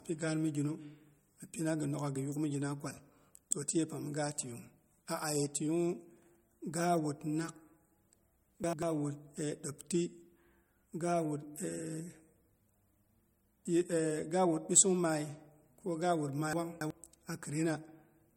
gaan miginu, mipina gɨ yokga gi yukmigina kwal. Toh tiyepang, mɨ ga tiyung. Aye tiyungnwu, ga wud nak, ga wud dopti, ga wud bisung mai ko ga wud mai wang a khirina